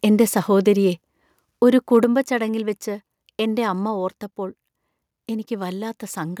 എന്‍റെ സഹോദരിയെ ഒരു ഒരു കുടുംബ ചടങ്ങിൽ വച്ച് എന്‍റെ അമ്മ ഓർത്തപ്പോൾ എനിക്ക് വല്ലാത്ത സങ്കടം